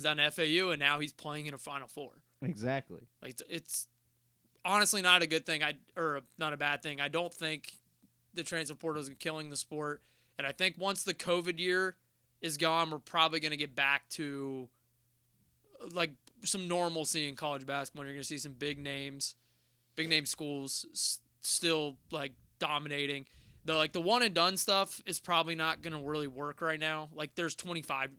down to FAU and now he's playing in a Final Four. Exactly. Like it's, honestly not a good thing. I or not a bad thing. I don't think the transfer portal is killing the sport, and I think once the COVID year is gone, we're probably going to get back to like some normalcy in college basketball. You're going to see some big names, big name schools s- still like dominating. The like the one and done stuff is probably not going to really work right now. Like there's 25,